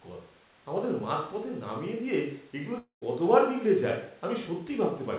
আমাদের মাঝপথে নামিয়ে দিয়ে এগুলো কতবার বিগড়ে যায় আমি সত্যিই ভাবতে